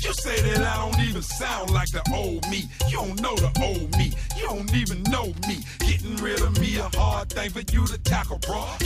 You say that I don't even sound like the old me. You don't know the old me. You don't even know me. Getting rid of me a hard thing for you to tackle, bro.